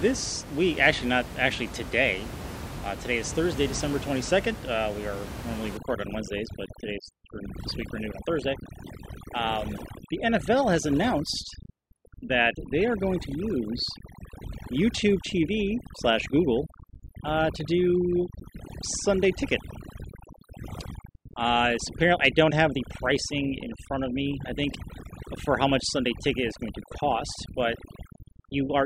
this week, actually, not actually today. Uh, today is Thursday, December 22nd. Uh, we are normally record on Wednesdays, but today's this week renewed on Thursday. Um, the NFL has announced that they are going to use YouTube TV slash Google uh, to do Sunday Ticket. Uh, so apparently, I don't have the pricing in front of me. I think for how much Sunday Ticket is going to cost, but you are